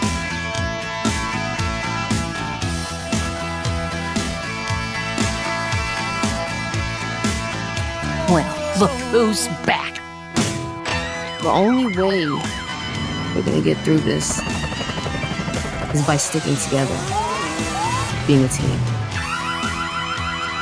Well, look who's back. The only way we're gonna get through this is by sticking together, being a team.